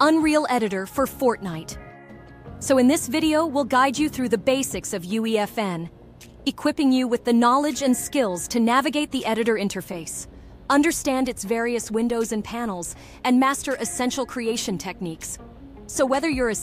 Unreal Editor for Fortnite. So in this video, we'll guide you through the basics of UEFN equipping you with the knowledge and skills to navigate the editor interface, understand its various windows and panels, and master essential creation techniques. So whether you're a